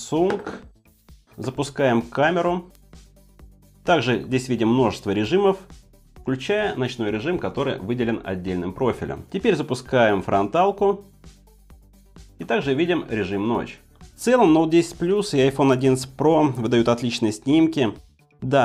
запускаем камеру. Также здесь видим множество режимов, включая ночной режим, который выделен отдельным профилем. Теперь запускаем фронталку и также видим режим ночь. В целом Note 10 Plus и iPhone 11 Pro выдают отличные снимки. Да,